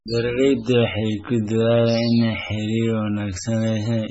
Beeraleydu waxay ku dadaalaan inay xiriir wanaagsan la yeeshaan